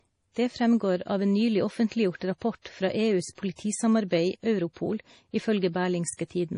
Det fremgår av en nylig offentliggjort rapport fra EUs politisamarbeid Europol, ifølge Berlingske Tidende.